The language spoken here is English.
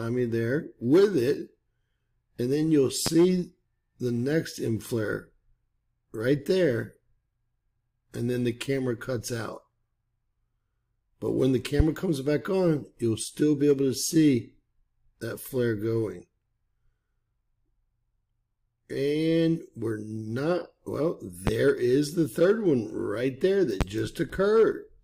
there with it. And then you'll see the next M flare right there. And then the camera cuts out. But when the camera comes back on, you'll still be able to see that flare going. And we're not, well, there is the third one right there that just occurred.